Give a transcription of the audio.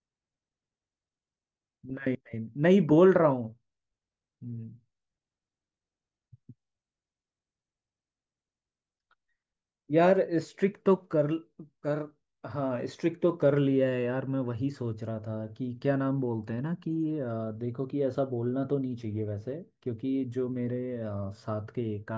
नहीं नहीं बोल रहा हूँ यार स्ट्रिक तो कर कर हाँ स्ट्रिक तो कर लिया है यार मैं वही सोच रहा था कि क्या नाम बोलते हैं ना कि अ, देखो कि ऐसा बोलना तो नहीं चाहिए वैसे क्योंकि जो मेरे अ, साथ के एक